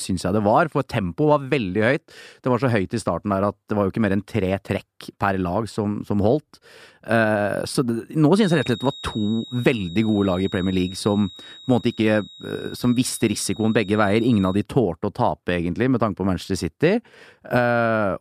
syns jeg det var, for tempoet var veldig høyt. Det var så høyt i starten der at det var jo ikke mer enn tre trekk per lag som, som holdt. Uh, så det, nå synes jeg rett og slett det var to veldig gode lag i Premier League som på en måte ikke uh, Som visste risikoen begge veier. Ingen av de tålte å tape, egentlig, med tanke på Manchester City. Uh,